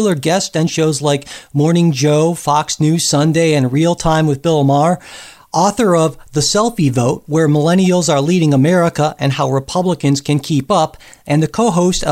guest on shows like Morning Joe, Fox News Sunday, and Real Time with Bill Maher author of The Selfie Vote, where millennials are leading America and how Republicans can keep up, and the co host